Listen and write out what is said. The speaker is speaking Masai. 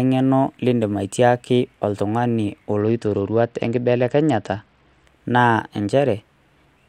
leng'eno lindim atiaki oltung'ani oloito iroruat enkibelekenyata, naa nchere,